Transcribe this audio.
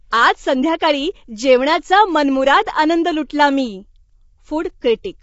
आज संध्याकाळी जेवणाचा मनमुराद आनंद लुटला मी. Food critic